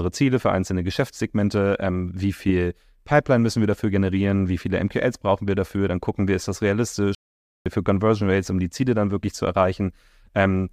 Ziele für einzelne Geschäftssegmente, ähm, wie viel Pipeline müssen wir dafür generieren, wie viele MQLs brauchen wir dafür, dann gucken wir, ist das realistisch, wir für Conversion Rates, um die Ziele dann wirklich zu erreichen. Ähm,